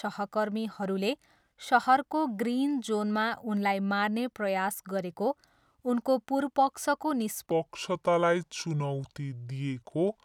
सहकर्मीहरूले सहरको ग्रिन जोनमा उनलाई मार्ने प्रयास गरेको, उनको पुर्पक्षको निष्पक्षतालाई चुनौती दिएको